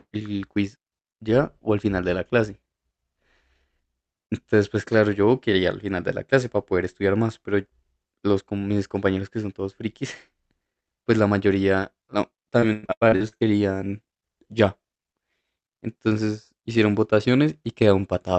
el quiz ya o al final de la clase? Entonces, pues claro, yo quería al final de la clase para poder estudiar más, pero los, con mis compañeros que son todos frikis, pues la mayoría, no, también a- varios querían ya. Entonces hicieron votaciones y quedó empatado.